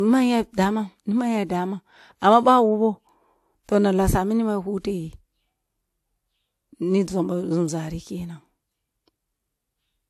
man ya damn ni wub mi kuno na man ya daman ni man ya damn amma boh a wubo, toh na lesa mina ma hittle ye ni